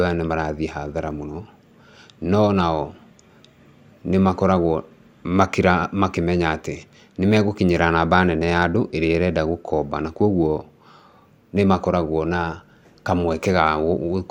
aya nĩ marathiĩ hathara mũno, no nao nĩ makoragwo makĩmenya atĩ nĩmegũkinyĩra namba nene ya andũ ĩrĩa ĩrenda gũkomba. Na kwoguo nĩ makoragwo mena kamweke ga gũkorwo